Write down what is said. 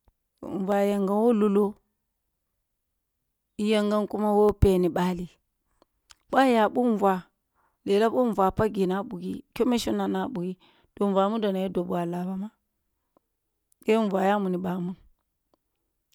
nvuah yakam wo huloh, iyankam kuma wo peni ɓali, ɓoh aya ɓom nvuah lela boh nvuah paghgi na ɓughi keme shinnung na bughi to nvuah mini ya dob ɓoh a lah bama the nvuah ya wuni ɓamun, boh